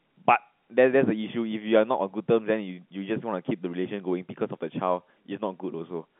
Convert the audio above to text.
but that that's a issue if you are not a good term then you you just want to keep the relation going because of the child is not good also